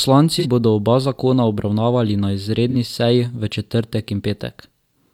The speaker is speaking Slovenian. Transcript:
Poslanci bodo oba zakona obravnavali na izredni seji v četrtek in petek.